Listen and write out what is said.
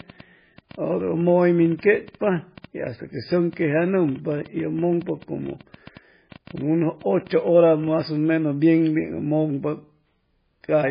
a u muwe minquetpa asta que quejanumpa y u mungpa como unos ocho ora mas o menos bien bien u mungpa caji